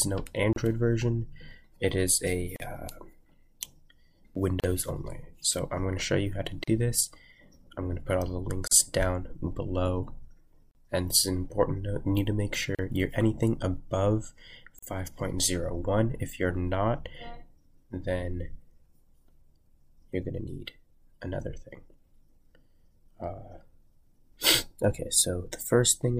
no Android version. It is a uh, Windows only. So I'm going to show you how to do this. I'm going to put all the links down below. And this is an important note, you need to make sure you're anything above 5.01. If you're not, then you're going to need another thing. Uh, okay, so the first thing